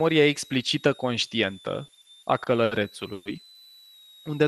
memoria explicită conștientă a călărețului, unde